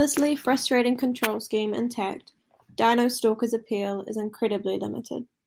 needlessly frustrating control scheme intact, Dino Stalker's appeal is incredibly limited.